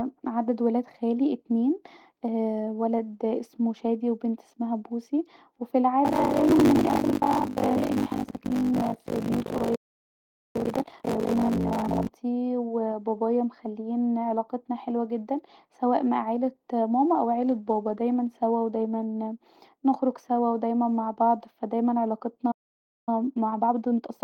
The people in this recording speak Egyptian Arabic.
عدد ولاد خالي اتنين ااا ولد اسمه شادي وبنت اسمها بوسي وفي العاده دايما بنقابل بعض لأن احنا ساكنين في بيوت قريبه جدا ودايما مامتي وبابايا مخلين علاقتنا حلوه جدا سواء مع عيله ماما أو مع عيله بابا دايما سوا ودايما نخرج سوا ودايما مع بعض ودايما علاقتنا مع بعض متواصله